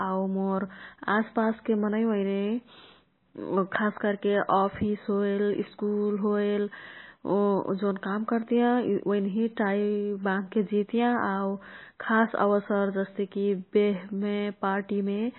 आऊ मोर् आसपासके मनैओइने खास कर्के अफिस होइल, स्कुल होइल जोन काम कर्तियाँ ओइनिही टाई बाँधके जितियाँ खास अवसर जस्तेकी बेहमे पार्टीमे